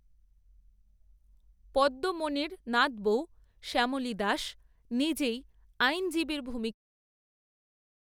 পদ্মমণির নাতবৌ, শ্যামলী দাস, নিজেই আইনজীবীর ভূমিকা পালন করেন